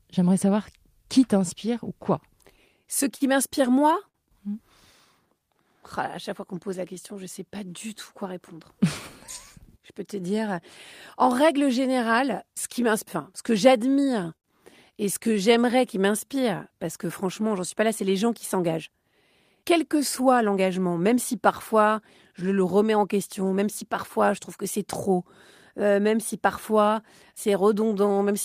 j'aimerais savoir qui t'inspire ou quoi Ce qui m'inspire, moi mmh. oh À chaque fois qu'on me pose la question, je ne sais pas du tout quoi répondre. je peux te dire. En règle générale, ce qui m'inspire, ce que j'admire et ce que j'aimerais qui m'inspire, parce que franchement, j'en suis pas là, c'est les gens qui s'engagent. Quel que soit l'engagement, même si parfois je le remets en question, même si parfois je trouve que c'est trop, euh, même si parfois c'est redondant, même si